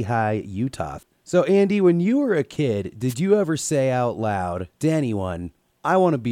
Lehi, Utah. So, Andy, when you were a kid, did you ever say out loud to anyone, I want to be